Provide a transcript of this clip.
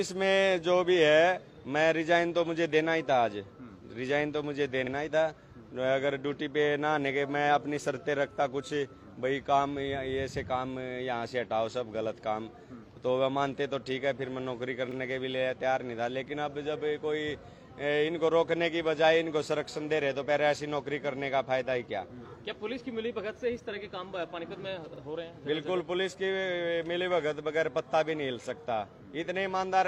इसमें जो भी है मैं रिजाइन तो मुझे देना ही था आज रिजाइन हम्म। तो मुझे देना ही था अगर ड्यूटी पे ना आने के मैं अपनी शर्तें रखता कुछ भाई काम ये से काम यहाँ से हटाओ सब गलत काम हम्म। तो वह मानते तो ठीक है फिर मैं नौकरी करने के भी लिए तैयार नहीं था लेकिन अब जब कोई इनको रोकने की बजाय इनको संरक्षण दे रहे तो पहले ऐसी नौकरी करने का फायदा ही क्या क्या पुलिस की मिली भगत से इस तरह के काम पानीपत में हो रहे हैं बिल्कुल पुलिस की मिली भगत बगैर पत्ता भी नहीं हिल सकता इतने ईमानदार